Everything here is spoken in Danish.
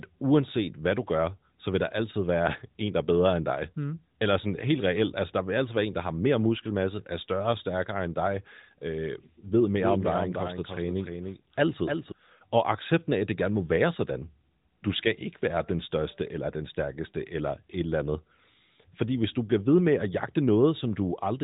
uanset hvad du gør, så vil der altid være en, der er bedre end dig. Mm. Eller sådan helt reelt, altså der vil altid være en, der har mere muskelmasse, er større og stærkere end dig, øh, ved mere om dig end koster træning. Altid. Og accepten af, at det gerne må være sådan. Du skal ikke være den største, eller den stærkeste, eller et eller andet. Fordi hvis du bliver ved med at jagte noget, som du aldrig